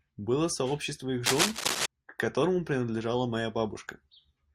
было сообщество их жен, к которому принадлежала моя бабушка.